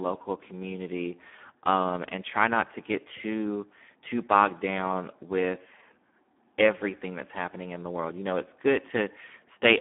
local community, um, and try not to get too too bogged down with everything that's happening in the world. You know, it's good to stay